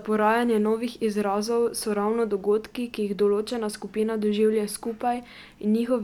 porajanje novih izrazov so ravno dogodki, ki jih določena skupina doživlja skupaj, in njihove